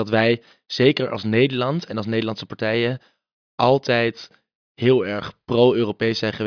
dat wij, zeker als Nederland en als Nederlandse partijen, altijd heel erg pro-Europees zijn